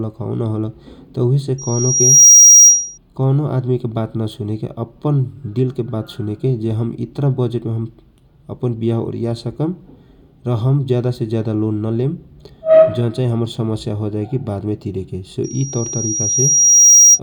त उहेसे कौनो के कौनो आदमीके वात नसुन्ने के अपन दिल्ल के वात सुनेके जे हम इतना बगेट अपन विहा ओरिया सकम रहम से ज्यादा ज्यादा लोन नलेम जौन चाही हमर समस्या हो जाई वाद तिरेखुना से यि तवर तरीकासे